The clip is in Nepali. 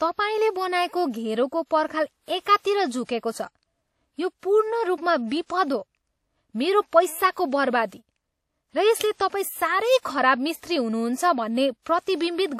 तपाईँले बनाएको घेरोको पर्खाल एकातिर झुकेको छ, यो पूर्णरूपमा बिपद हो, मेरो पैसाको बर्बादी, र यसले तपाईँ साह्रै खराब मिस्त्री हुनुहुन्छ भन्ने प्रतिबिम्बित